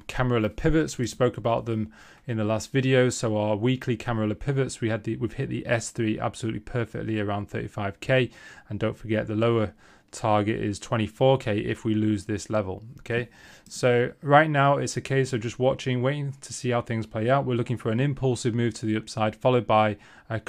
Camarilla pivots. We spoke about them in the last video. So our weekly Camarilla pivots, we had the, we've hit the S3 absolutely perfectly around 35K. And don't forget the lower target is 24k if we lose this level okay so right now it's a case of just watching waiting to see how things play out we're looking for an impulsive move to the upside followed by a